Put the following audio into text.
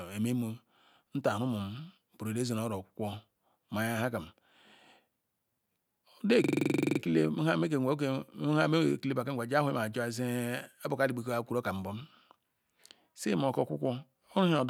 emeh E-moh ntah rhumu zere oro-okukwo maya nhamah ayi wuhia deh ni obuko ali gbere ayi kuru okah mbum si imakah okukwo uwere oyo du